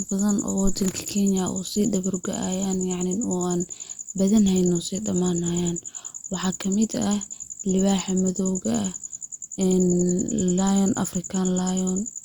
badan oo dalka Kenya oo si dabar goyan yacni oo an badan haynin oo si dhamaani hayan en waxa kamid ah libaxa madowga eh en African lion,